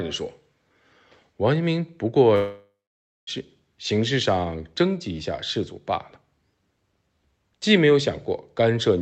人说：“王阳明不过事，形式上征集一下士卒罢了，既没有想过干涉